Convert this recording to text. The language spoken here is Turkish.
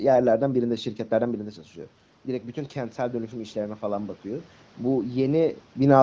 yerlerden birinde, şirketlerden birinde çalışıyor. Direkt bütün kentsel dönüşüm işlerine falan bakıyor. Bu yeni